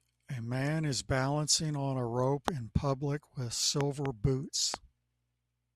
A man is balancing on a rope in public with silver boots.